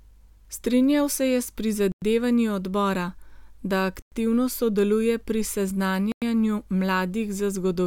Strinjal se je s prizadevanji odbora, da aktivno sodeluje pri seznanjanju mladih z